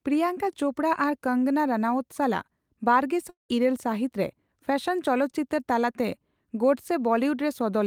ᱯᱤᱨᱭᱟᱝᱠᱟ ᱪᱳᱯᱲᱟ ᱟᱨ ᱠᱚᱝᱜᱚᱱᱟ ᱨᱟᱱᱟᱣᱩᱛ ᱥᱟᱞᱟᱜ ᱵᱟᱨᱜᱮᱥᱟᱭ ᱤᱨᱟᱹᱞ ᱥᱟᱹᱦᱤᱛ ᱨᱮ ᱯᱷᱮᱥᱚᱱ ᱪᱚᱞᱚᱛ ᱪᱤᱛᱟᱹᱨ ᱛᱟᱞᱟᱛᱮ ᱜᱚᱰᱥᱮᱹ ᱵᱚᱞᱤᱭᱩᱰ ᱨᱮ ᱥᱚᱫᱚᱨ